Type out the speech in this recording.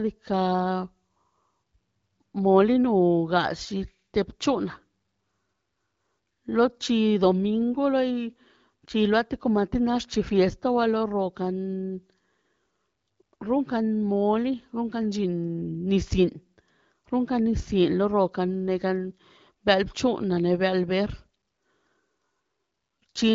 na kal molino ga shi ga bc̱hunnaꞌ lochi domingu loi chi luate komate nax chi fiesta walo rokan runkan moli runka chin nis yiṉ runkan nis yin lo rokan le gal lo bc̱hunnaꞌnebel neber chin